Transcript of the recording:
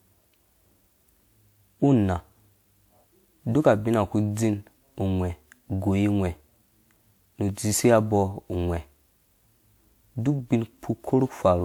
wu umaa uka abina ku dzin uwhɛ goi uwhɛ̃nu dzisiwe abɔɔ uwhɛ dukubin ku korhu farhu